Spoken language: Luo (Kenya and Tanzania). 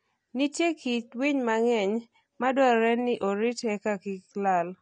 Nitie kit winy mang'eny madwarore ni orit eka kik lal.